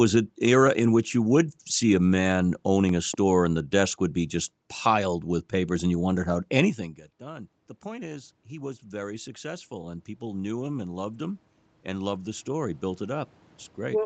was an era in which you would see a man owning a store and the desk would be just piled with papers and you wondered how anything get done. The point is, he was very successful and people knew him and loved him and loved the story. built it up. It's great. Well,